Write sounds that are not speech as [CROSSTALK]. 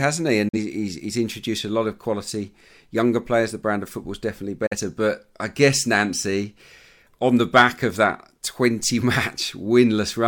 hasn't he? And he's he's introduced a lot of quality younger players. The brand of football is definitely better, but I guess Nancy, on the back of that twenty [LAUGHS] match winless